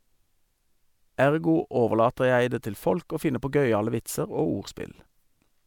Ergo overlater jeg det til folk å finne på gøyale vitser og ordspill.